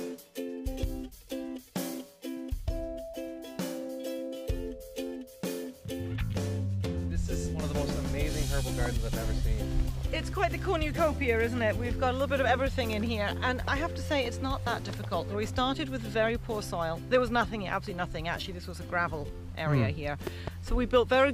gardens I've ever seen. It's quite the cornucopia, isn't it? We've got a little bit of everything in here, and I have to say it's not that difficult. We started with very poor soil. There was nothing, absolutely nothing. Actually, this was a gravel area mm. here. So we built very